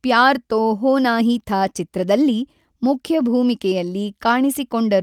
ಪ್ಯಾರ್ ತೋ ಹೋನಾ ಹೀ ಥಾ ಚಿತ್ರದಲ್ಲಿ ಮುಖ್ಯ ಭೂಮಿಕೆಯಲ್ಲಿ ಕಾಣಿಸಿಕೊಂಡರು.